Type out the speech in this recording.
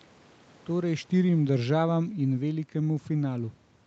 Torej štirim državam in velikemu finalu.